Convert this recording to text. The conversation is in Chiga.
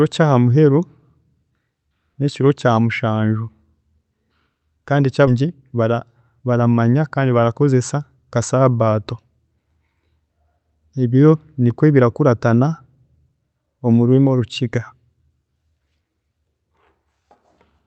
kyahamuheru nekiro kya mushaanju kandi eki bingi bara baramanya kandi bakakozesa nka saabaato, ebyo nikwe birakuratana omu rurimi orukiga.